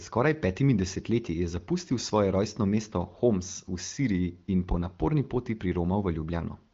skoraj petimi desetletji je zapustil svoje rojstno mesto Homs v Siriji in po naporni poti priromal v Ljubljano.